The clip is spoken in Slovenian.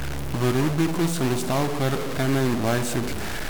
V rudniku sem ostal kar enaindvajset